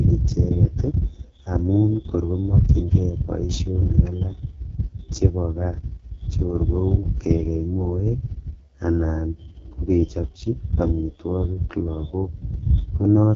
icheket amun kor komokchingee boisionik alak chebo kaa chekor kou kekei moita, anan kokechobchi omitwogik lagok konoton